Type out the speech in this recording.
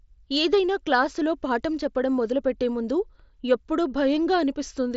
ఏదైనా క్లాసులో పాఠం చెప్పడం మొదలుపెట్టే ముందు ఎప్పుడూ భయంగా అనిపిస్తుంది.